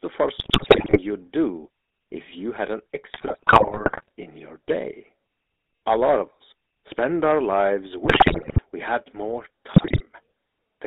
the first thing you'd do if you had an extra hour in your day? A lot of us spend our lives wishing we had more time. The